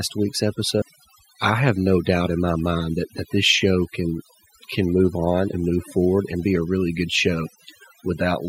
week's episode, I have no doubt in my mind that that this show can can move on and move forward and be a really good show without